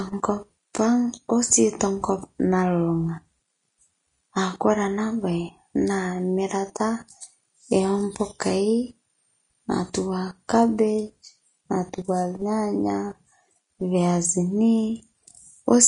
nkopaang' osi sii to nkoop nalulung'a. Aa kore ana bayi naa miraata e mbukai atua kabeej, atua lyanya , fiasini,